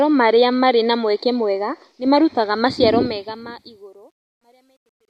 marĩa marĩ na mweke mwega nĩmarutaga maciaro mega ma igũrũ marĩa metĩkĩrĩkĩtw